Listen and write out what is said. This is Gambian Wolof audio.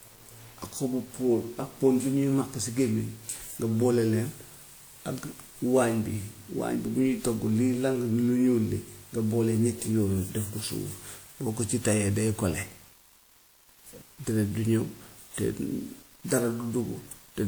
ak xobu póon ak póon bi ñuy maqq si gémmiñ nga boole leen ak waañ bi, waañ bi bu ñuy togg liy lang lu ñuul li nga boole ñett yooyu def ko suuf, boo ko ci tayee day kole, deret du ñëw te dara du dugg, te